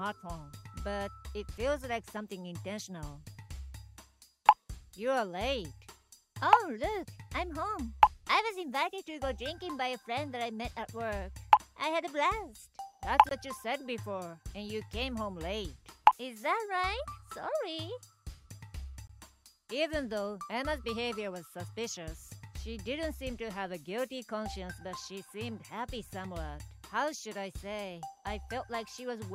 smartphone. But it feels like something intentional. You are late. Oh, look, I'm home. I was invited to go drinking by a friend that I met at work. I had a blast. That's what you said before, and you came home late. Is that right? Sorry. Even though Emma's behavior was suspicious, she didn't seem to have a guilty conscience, but she seemed happy somewhat. How should I say? I felt like she was